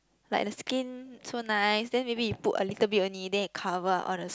like the skin so nice then maybe you put a little bit only then it cover up all the